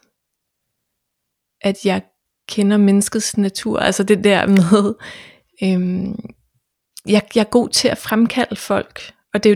at jeg kender menneskets natur. Altså det der med, øhm, jeg, jeg er god til at fremkalde folk. Og det er